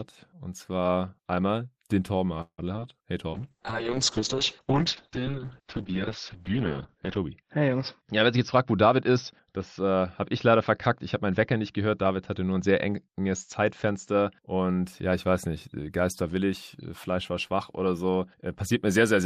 Und zwar einmal den Torben Adelhardt. Hey Torben. Hi Jungs, grüßt euch. Und den Tobias Bühne. Hey Tobi. Hey Jungs. Ja, wer sich jetzt fragt, wo David ist, das äh, habe ich leider verkackt. Ich habe meinen Wecker nicht gehört. David hatte nur ein sehr enges Zeitfenster. Und ja, ich weiß nicht, äh, Geist war willig, äh, Fleisch war schwach oder so. Äh, passiert mir sehr, sehr